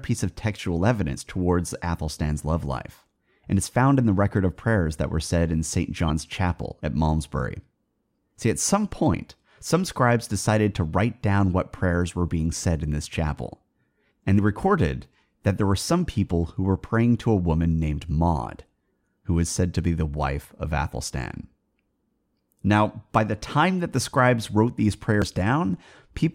piece of textual evidence towards Athelstan's love life, and it's found in the record of prayers that were said in St. John's Chapel at Malmesbury. See, at some point, some scribes decided to write down what prayers were being said in this chapel, and recorded that there were some people who were praying to a woman named Maud, who is said to be the wife of Athelstan. Now, by the time that the scribes wrote these prayers down, people